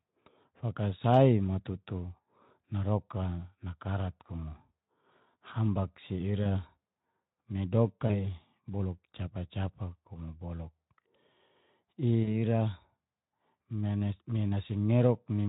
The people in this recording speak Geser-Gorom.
fakasai matutu naroka nakarat kumu. Hambak si ira medoka boluk capa-capa kumu boluk, ira me nasingeruk ni